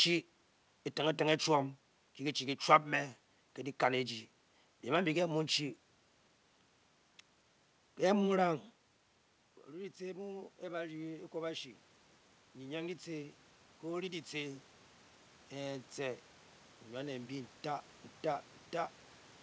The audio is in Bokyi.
mde